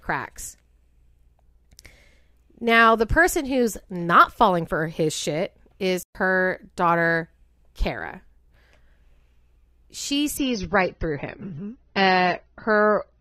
cracks. Now, the person who's not falling for his shit is her daughter, Kara she sees right through him. Mm-hmm. Uh, her